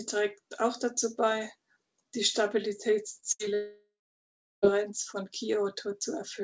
trägt auch dazu bei, die Stabilitätsziele Klimakonferenz von Kyoto zu erfüllen.